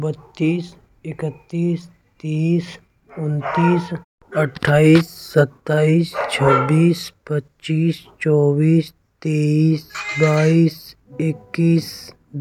बत्तीस, इकत्तीस, तीस, उनतीस, अट्ठाइस, सत्ताइस, छब्बीस, पच्चीस, चौबीस, तेईस, बाईस, इकीस,